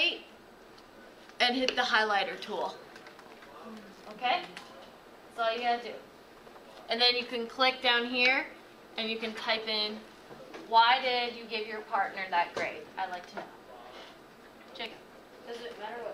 and hit the highlighter tool. Okay? That's all you got to do. And then you can click down here and you can type in why did you give your partner that grade? I'd like to know. Jacob. Does it matter what